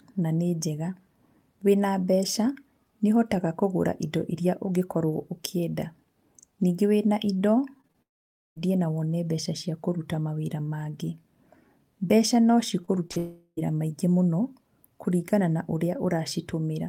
na nĩ njega, wĩna mbeca nĩũhotaga kũgũra indo irĩa ũngĩkorwo ũkĩenda, ningĩ wĩ na indo wendie na wone mbeca cia kũruta mawĩra mangĩ. Mbeca no cikũrutĩre maingĩ mũno kũringana na ũrĩa ũracitũmĩra,